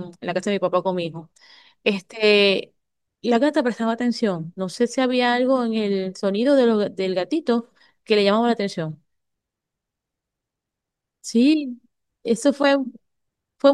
en la casa de mi papá con mi hijo, este, la gata prestaba atención. No sé si había algo en el sonido de los- del gatito que le llamaba la atención. Sí, eso fue, fue